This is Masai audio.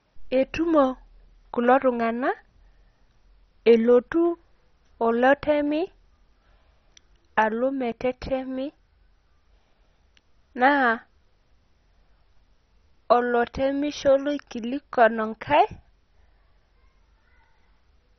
Etumo kulo tung`anak elotu oletemi alo metetemi naa olotemisho laikilikua enkae